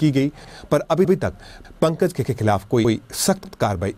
की गई पर अभी तक पंकज के खिलाफ कोई सख्त कार्रवाई